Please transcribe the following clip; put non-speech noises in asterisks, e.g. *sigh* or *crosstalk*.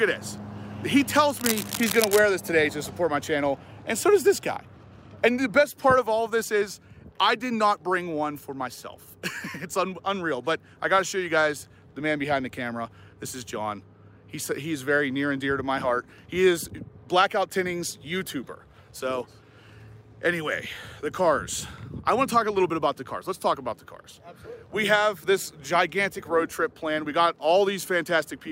at this. He tells me he's going to wear this today to support my channel. And so does this guy. And the best part of all of this is I did not bring one for myself. *laughs* it's un unreal, but I got to show you guys the man behind the camera. This is John. He's, he's very near and dear to my heart. He is Blackout Tinting's YouTuber. So anyway, the cars. I want to talk a little bit about the cars. Let's talk about the cars. Absolutely. We have this gigantic road trip plan. We got all these fantastic